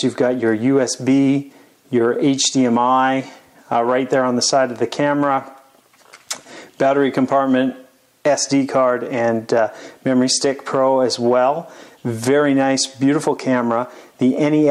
You've got your USB, your HDMI uh, right there on the side of the camera battery compartment, SD card, and uh, memory stick pro as well. Very nice, beautiful camera. The